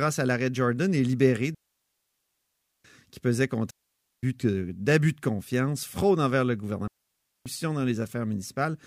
grâce à l'arrêt Jordan, est libérée de qui pesaient contre d'abus de, confiance, fraude envers le gouvernement, corruption dans les affaires municipales.